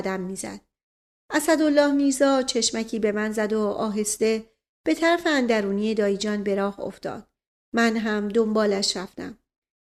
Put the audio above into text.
قدم میزد اسدالله میرزا چشمکی به من زد و آهسته به طرف اندرونی دایجان به راه افتاد من هم دنبالش رفتم